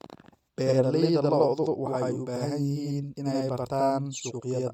Beeralayda lo'du waxay u baahan yihiin inay bartaan suuqyada.